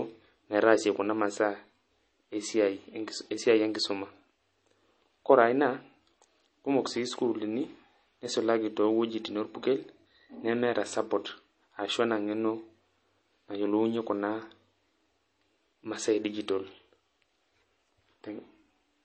metaasie kuna masaa esiai enkisuma. Kore ai naa, kumok si sukuulini neisulaki towuejiting orpukel, nemeeta support ashu ena ng'eno nayiolounye kuna masaa edijitol.